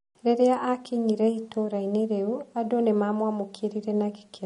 Rĩrĩa aakinyire itũũra-inĩ rĩu, andũ nĩ maamwamũkĩrire na gĩkeno.